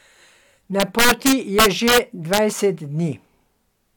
Na poti je že dvajset dni.